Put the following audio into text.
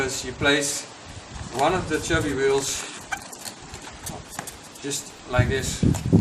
you place one of the chubby wheels just like this